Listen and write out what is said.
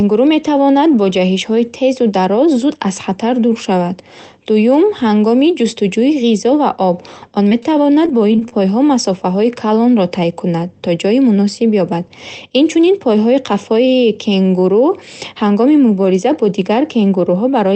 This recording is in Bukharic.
Кенгуру метавонад бо ҷаҳишҳои тезу дароз зуд аз хатар дур шавад. Дуюм ҳангоми ҷустуҷӯи ғизо ва об. Он метавонад бо ин пойҳо масофаҳои калонро тай кунад, то ҷойи муносиб ёбад. Инчунин пойҳои қафо кенгуру ҳангоми мубориза бо дигар кенгуруҳо барои